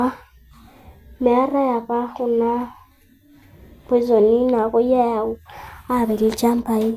meetae apa kuna poisoni napuoi ayau apik ilchambai.